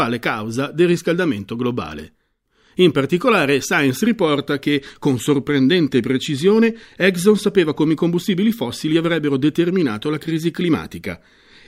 causa del riscaldamento globale. In particolare, Science riporta che, con sorprendente precisione, Exxon sapeva come i combustibili fossili avrebbero determinato la crisi climatica